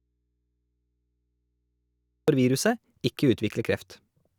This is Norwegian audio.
får viruset ikke utvikler kreft.